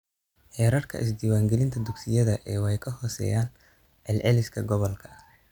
Heerarka is-diiwaangelinta dugsiyada ee way ka hooseeyaan celceliska gobolka.